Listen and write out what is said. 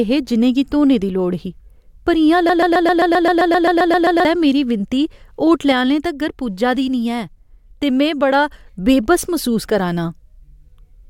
हे जि'नें गी धोने दी लोड़ ही, पर इ'यां आस्तै मेरी विनती होटलै आह्‌लें तगर पुज्जा दी नेईं ऐ , ते में बड़ा बेबस मसूस करा ना आं।